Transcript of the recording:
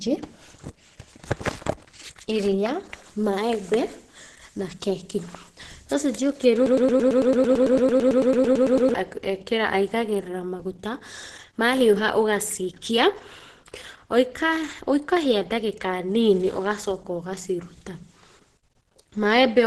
iria, maembe na keki. Sausage ũngĩruga aigagĩrĩra maguta, mahiũha ũgacikia, o ikahĩa ndagĩka nini ũgacoka ũgaciruta. Maembe